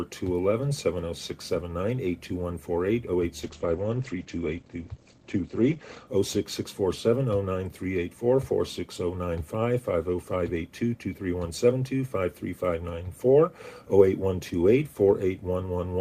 two eleven seven oh six seven nine eight two one four eight oh eight six five one three two eight two 823 06647 09384 46095 50582 23172 53594 08128 48111